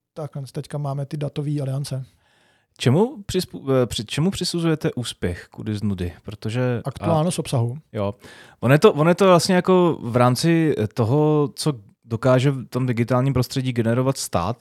tak teďka máme ty datové aliance. Čemu, přizpů, eh, při, čemu přisuzujete úspěch kudy z nudy? Protože... Aktuálnost a, obsahu. Jo. On je, to, on je to vlastně jako v rámci toho, co dokáže v tom digitálním prostředí generovat stát,